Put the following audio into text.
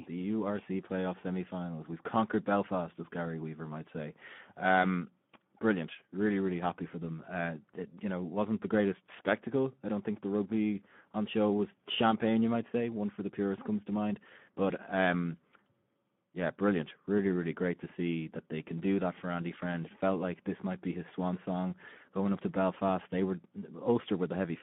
The URC playoff semi finals. We've conquered Belfast, as Gary Weaver might say. Um, brilliant. Really, really happy for them. Uh, it, you know, wasn't the greatest spectacle. I don't think the rugby on show was champagne, you might say. One for the purists comes to mind. But. Um, yeah, brilliant. Really, really great to see that they can do that for Andy Friend. It felt like this might be his swan song going up to Belfast. They were Ulster were the heavy